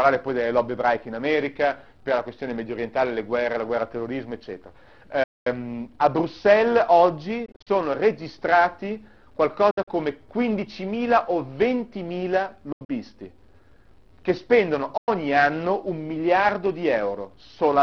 parlare poi delle lobby ebraiche in America, per la questione medio orientale, le guerre, la guerra al terrorismo, eccetera. Eh, a Bruxelles oggi sono registrati qualcosa come 15.000 o 20.000 lobbisti che spendono ogni anno un miliardo di euro